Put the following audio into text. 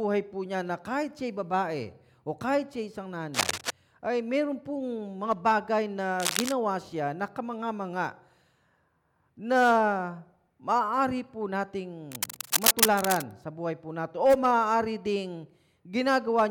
buhay po niya na kahit siya'y babae o kahit siya isang nanay, ay meron pong mga bagay na ginawa siya na kamanga-manga na maaari po nating matularan sa buhay po nato o maaari ding ginagawa